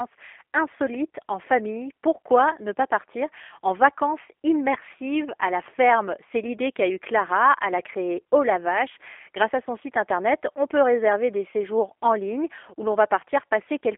insolite en famille. Pourquoi ne pas partir en vacances immersives à la ferme C'est l'idée qu'a eue Clara. Elle a créé Au la Vache. Grâce à son site internet, on peut réserver des séjours en ligne où l'on va partir passer quelques